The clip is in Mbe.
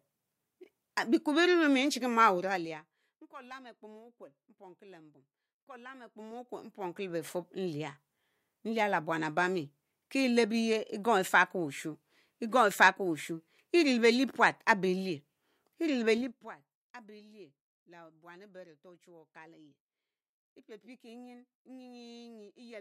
Bikwel bimme mi chiki mal wurang Olierr mgorr Lam Akpomn wukwel mpuanki le-mbom, Akpomu wukwel Atiqa muar, mearle- mgor Lam mpronki le befor burn abami Kilebeye egorr-farki wushu Evili-belier preat abee eller lee buan abe aretor Ochuwe Okalemi. Epiepiekingi eyingi eniji